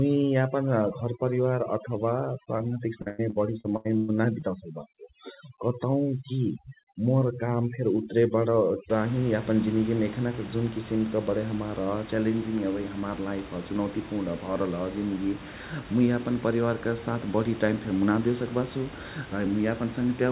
यापन घरपरिवार अथवा सङ्‌घतियाक साङ्‌गे बढी समय मुइ नाही बितावे सकबसु । कतउ कि मोर काम फेरी उतुरे बड चाहि यापन जिन्गीमा यखनाक जुन किसिमक बडइ हमार च्यालेन्जीङ यवइ हमार लाइफ चुनौतीपूर्ण भरल जिन्गी । मुइ यापन परिवारक साथ बढी टाईम फेरि मुइ नाही देवेसकबसु । मुइ यापन सङ्‌घतियावा